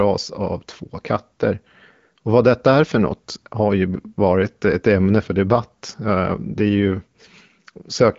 dras av två katter. Och vad detta är för något har ju varit ett ämne för debatt. Eh, det är ju, söker